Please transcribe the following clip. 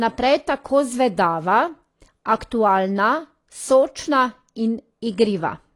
naprej tako zvedava, aktualna, sočna in igriva.